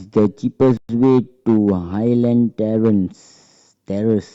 the cheapest way to Highland Terrace